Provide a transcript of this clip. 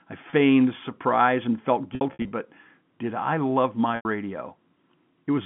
I feigned surprise and felt guilty, but did I love my radio? It was